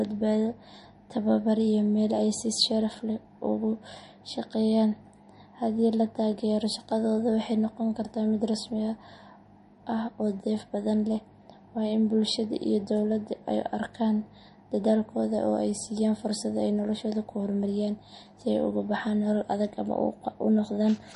badbaado, tababar iyo meel ay si sharaf leh ugu shaqeeyaan. Haddii la taageero, shaqadooda waxay noqon kartaa mid rasmi ah oo dheef badan leh. Waa in bulshada iyo dowladdu ay arkaan dadaalkooda oo ay siiyaan fursad ay noloshooda ku horumariyaan si ay uga baxaan nolol adag una noqdaan